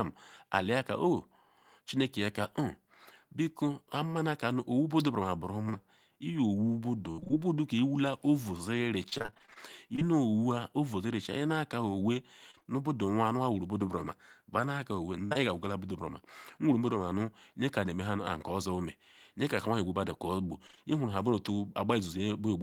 ali yaka o chineke yaka 'o’ biko yahamanaka owu budu buruoma buruoma iyowu budu wu budu ke iwu ie ovu diri richa ino owua ovu diri richa ineka owee nu budu anwa nu anwa wuru budu buruoma naka owee nda kpo iyala owu budu buuroma inaka nyeka neme nhe nu kpa kanu so ome nyeka kanu nu yayogbu madu nkani so ogbu ihurunha bene otun ogba izizi ogbu